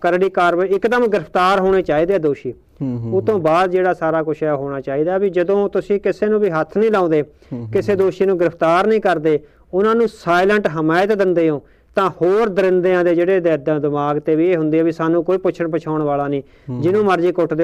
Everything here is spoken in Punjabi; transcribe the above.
ਕਰੜੀ ਕਾਰਵਾਈ ਇੱਕਦਮ ਗ੍ਰਿਫਤਾਰ ਹੋਣੇ ਚਾਹੀਦੇ ਆ ਦੋਸ਼ੀ ਉਹ ਤੋਂ ਬਾਅਦ ਜਿਹੜਾ ਸਾਰਾ ਕੁਝ ਹੈ ਹੋਣਾ ਚਾਹੀਦਾ ਵੀ ਜਦੋਂ ਤੁਸੀਂ ਕਿਸੇ ਨੂੰ ਵੀ ਹੱਥ ਨਹੀਂ ਲਾਉਂਦੇ ਕਿਸੇ ਦੋਸ਼ੀ ਨੂੰ ਗ੍ਰਿਫਤਾਰ ਨਹੀਂ ਕਰਦੇ ਉਹਨਾਂ ਨੂੰ ਸਾਇਲੈਂਟ ਹਮਾਇਤ ਦਿੰਦੇ ਹੋ ਤਾਂ ਹੋਰ ਦਰਿੰਦਿਆਂ ਦੇ ਜਿਹੜੇ ਦਰਦਾਂ ਦਿਮਾਗ ਤੇ ਵੀ ਇਹ ਹੁੰਦੇ ਆ ਵੀ ਸਾਨੂੰ ਕੋਈ ਪੁੱਛਣ ਪਛਾਉਣ ਵਾਲਾ ਨਹੀਂ ਜਿਹਨੂੰ ਮਰਜ਼ੀ ਕੁੱਟਦੇ